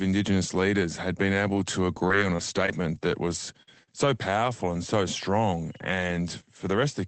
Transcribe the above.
Indigenous leaders had been able to agree on a statement that was so powerful and so strong. And for the rest of